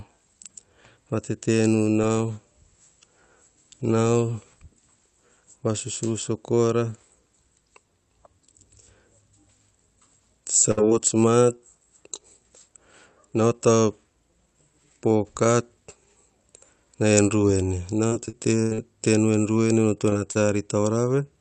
va tete nu nau, nau vasusuvu sa kora, sasa vots ma, nau ta pokat mi en ruwene. Nau tete na en ruwene, onoto na pa ari taurave,